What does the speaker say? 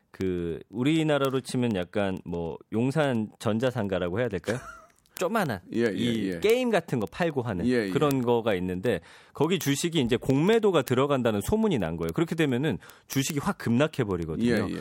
그 우리나라로 치면 약간 뭐 용산 전자상가라고 해야 될까요? 조만한 예, 예, 이 예. 게임 같은 거 팔고 하는 예, 예. 그런 거가 있는데 거기 주식이 이제 공매도가 들어간다는 소문이 난 거예요. 그렇게 되면은 주식이 확 급락해 버리거든요. 예,